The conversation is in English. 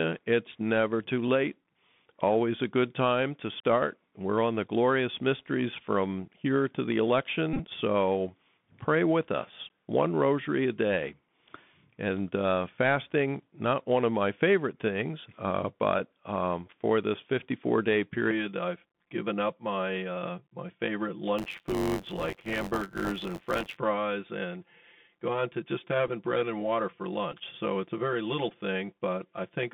It's never too late. Always a good time to start. We're on the glorious mysteries from here to the election, so pray with us. One rosary a day. And uh, fasting, not one of my favorite things, uh, but um, for this 54 day period, I've given up my uh, my favorite lunch foods like hamburgers and French fries, and gone to just having bread and water for lunch. So it's a very little thing, but I think